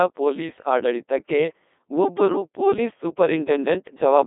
police ಆಡಳಿತಕ್ಕೆ ಒಬ್ಬರು police superintendent